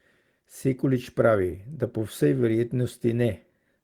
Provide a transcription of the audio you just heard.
Sekulič pravi, da po vsej verjetnosti ne.